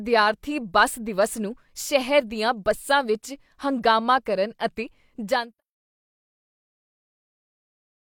ਵਿਦਿਆਰਥੀ ਬੱਸ ਦਿਵਸ ਨੂੰ ਸ਼ਹਿਰ ਦੀਆਂ ਬੱਸਾਂ ਵਿੱਚ ਹੰਗਾਮਾ ਕਰਨ ਅਤੇ ਜਨਤਾ ਨੂੰ ਪਰੇਸ਼ਾਨ ਕਰਨ ਦੇ ਬਹਾਨੇ ਵਜੋਂ ਮਨਾਉਂਦੇ